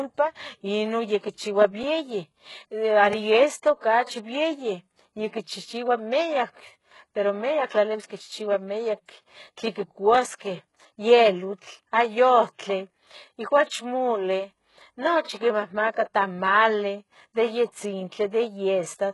yeh ino yaquichiba bieyi, ya ri Diestro ocachi bieyi, ya quichihchib miac, pero miac tlalibis quichihchiba miac, tlen quicuasqueh, yielutl, ayuhtli, uachmule, nochi quimahmaca, tamale de yetzintli, de yeistla,